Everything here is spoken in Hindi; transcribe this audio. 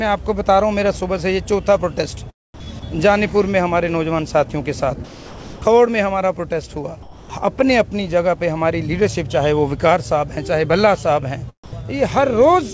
मैं आपको बता रहा हूँ मेरा सुबह से ये चौथा प्रोटेस्ट जानीपुर में हमारे नौजवान साथियों के साथ खौड़ में हमारा प्रोटेस्ट हुआ अपने अपनी जगह पे हमारी लीडरशिप चाहे वो विकार साहब हैं चाहे भल्ला साहब हैं ये हर रोज़